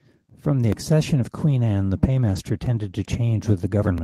From the accession of Queen Anne the Paymaster tended to change with the government.